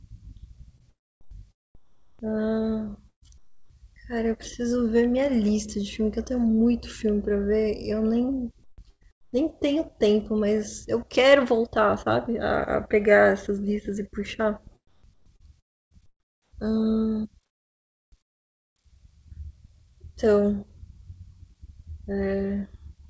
Ah, cara, eu preciso ver minha lista de filme, que eu tenho muito filme pra ver. e Eu nem, nem tenho tempo, mas eu quero voltar, sabe? A, a pegar essas listas e puxar. Ah, então, é,